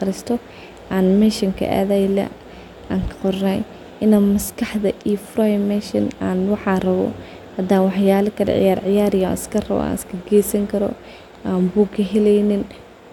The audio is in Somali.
aqristo markan rawo in maskax maheki kari